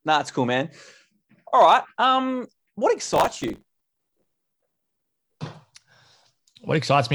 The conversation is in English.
No, nah, it's cool, man. All right. Um, what excites you? What excites